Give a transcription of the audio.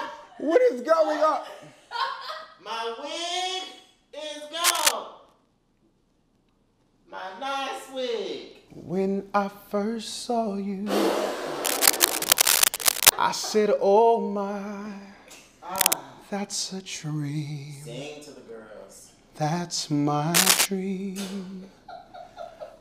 what is going on? My wings. When I first saw you, I said, oh my, that's a dream. Sing to the girls. That's my dream.